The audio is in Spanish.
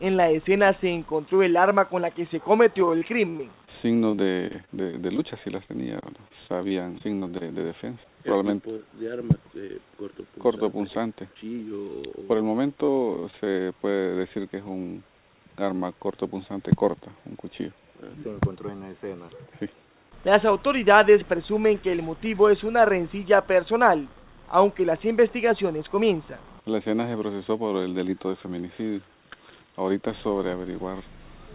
en la escena se encontró el arma con la que se cometió el crimen. Signos de, lucha sí las tenía, sabían signos de, defensa. Probablemente. ¿De arma eh, corto punzante. Por el momento se puede decir que es un arma corto punzante corta, un cuchillo. Ah, se encontró en la escena. Sí. Las autoridades presumen que el motivo es una rencilla personal, aunque las investigaciones comienzan. La escena se procesó por el delito de feminicidio ahorita sobre averiguar